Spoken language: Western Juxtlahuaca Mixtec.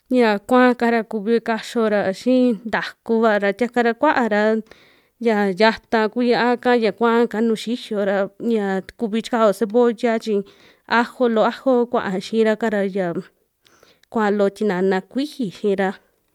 ya kua'aka ra kuvi kaxiora xii ntakuva ra, tiaka ra kuaara ya yata ku yia'aka ya kua'aka nuju xiyo ra, ñia kuvi chikao cebolla chi ajo, loo ajo kuaa xiiraka ra xia, kua'a loo tinana kuiji xira.